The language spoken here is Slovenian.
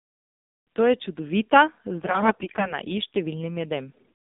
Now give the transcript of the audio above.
To je čudovita, zdrava pika na i številnim jedem.